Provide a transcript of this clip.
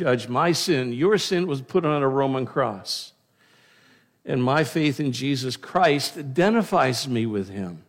judged. My sin, your sin, was put on a Roman cross. And my faith in Jesus Christ identifies me with him.